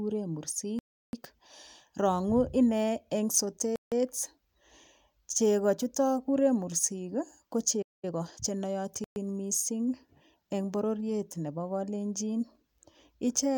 mursik rong'u inee eng sotet cheko chuto kikure mursik ko cheko chenoyotin mising eng pororiet nebo kalenjin icheket